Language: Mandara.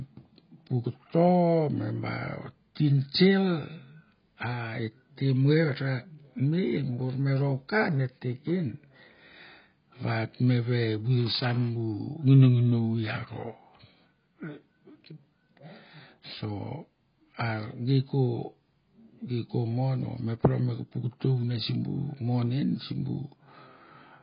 puk to, me ba toin chel, a et te muer ranmei bor me rou ka ne et te ken, va teme ve virisan bu nginonginou i aro. So are gei ko, gei ko mon me pere me ka puk tou ne simbu mon en simbu